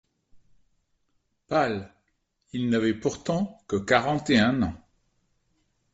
Pal.) Il n'avait pourtant que quarante et un an.